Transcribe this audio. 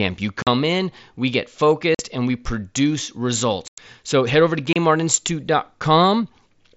camp. You come in, we get focused, and we produce results. So head over to GameArtInstitute.com.